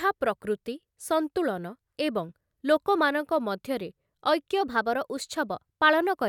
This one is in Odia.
ପ୍ରକୃତି, ସନ୍ତୁଳନ ଏବଂ ଲୋକମାନଙ୍କ ମଧ୍ୟରେ ଐକ୍ୟଭାବର ଉତ୍ସବ ପାଳନ